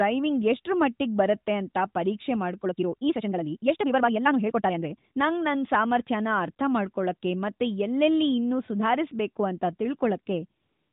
driving ಎಷ್ಟ್ರಮಟ್ಟಿಗ್‌ ಬರತ್ತೆ ಅಂತ ಪರೀಕ್ಷೆ ಮಾಡ್ಕೊಳಕ್ಕಿರೋ ಈ ಸೆಷನ್‌ಗಳಲ್ಲಿ ಎಷ್ಟ್‌ ವಿವರ್ವಾಗ್‌ ಎಲ್ಲನೂ ಹೇಳ್ಕೊಡ್ತಾರೆ ಅಂದ್ರೆ ನಂಗ್‌ ನನ್‌ ಸಾಮರ್ಥ್ಯನ ಅರ್ಥ ಮಾಡ್ಕೊಳಕ್ಕೆ ಮತ್ತೆ ಎಲ್ಲೆಲ್ಲಿ ಇನ್ನೂ ಸುಧಾರಿಸ್ಬೇಕು ಅಂತ ತಿಳ್ಕೊಳಕ್ಕೆ